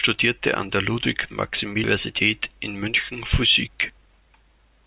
studierte an der Ludwig-Maximilians-Universität in München Physik.